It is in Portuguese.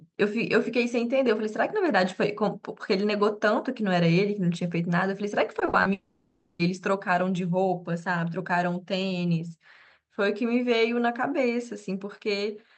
Eu, fi- eu fiquei sem entender. Eu falei, será que na verdade foi. com- Porque ele negou tanto que não era ele, que não tinha feito nada. Eu falei, será que foi o amigo Eles trocaram de roupa, sabe? Trocaram tênis. Foi o que me veio na cabeça, assim, porque